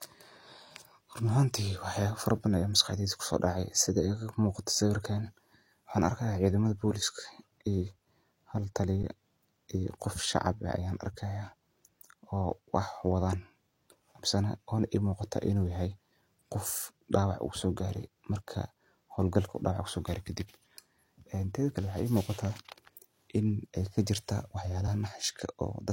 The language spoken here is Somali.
Run ahantii wax yaaba farabban ay misqaxdheydii ku soo dhacay sida ay muuqata sawirkaan. Wuxuu arkayaa ciidamada booliiska iyo hawtalyo iyo qof shacab ayay arkayaa oo ah wadaan habsana oon muuqata inuu yahay qof dhawac u soo gaaray marka hawlgalku dhawac u soo gaaray ka dib. Ee inteed gali waxay muuqata inay ka jirta wax yaala naaxishka oo